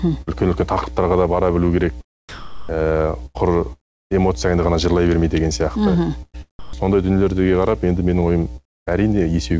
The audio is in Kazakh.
үлкен үлкен тақырыптарға да бара білу керек ә, құр эмоцияңды ғана жырлай бермей деген сияқты сондай дүниелерге қарап енді менің ойым әрине есею